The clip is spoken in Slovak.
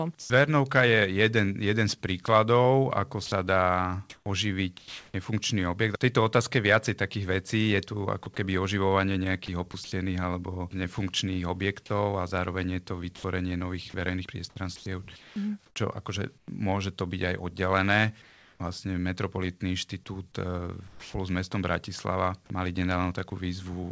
Cvernovka je jeden, jeden z príkladov, ako sa dá oživiť nefunkčný objekt. V tejto otázke viacej takých vecí je tu ako keby oživovanie nejakých opustených alebo nefunkčných objektov a zároveň je to vytvorenie nových verejných priestranstiev, mm. čo akože môže to byť aj oddelené vlastne Metropolitný inštitút e, spolu s mestom Bratislava mali nedávno takú výzvu,